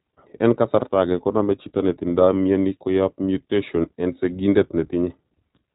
En kasarta age koname chito netindo mioni koyap mutation en sigindet netinye.